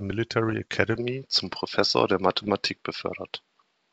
Military Academy zum Professor der Mathematik befördert.